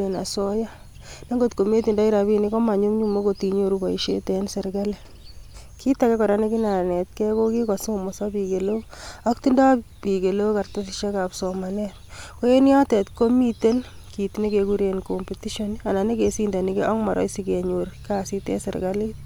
asoyaa, nengot kometindoi rabinik komanyumnyum okot inyooru boishiet en serkali. Kitage kora nekiranetgei ko kikosomoso bik eleo, ak tindo eleo kartasisiek ab somanet, koen yotet komiten kit nekekuuren competitions nekesindonigei ak moroisi kenyoor kasit en serkalit.